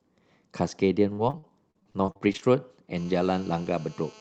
Cuscaden Walk North Bridge Road and Jalan Langgar Bedok